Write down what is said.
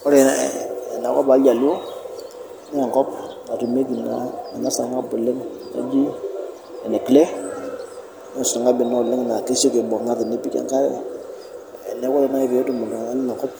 Ore ena enakop ooljaluo naa enkop natumieki ena sarng'ab oleng' naji eneklay, naa esarng'ab ina oleng' naa kesioki aibung'a tenepiki enkare, neeku ore nai petum iltung'ani inakop